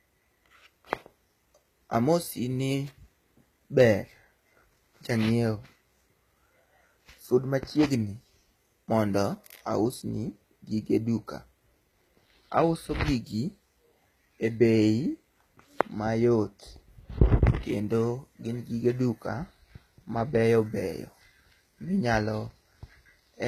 Amosi ni ber janyiewo. Sud machiegni mondo ausni gige duka. Auso gigi e bei mayot kendo gin gige duka mabeyobeyo minyalo